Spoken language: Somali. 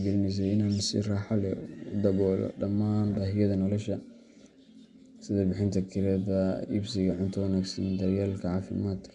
gelinaysay in aan si raaxo leh u daboolo dhammaan baahiyaha nolosha, sida bixinta kirada, iibsiga cunto wanaagsan, daryeelka caafimaadka,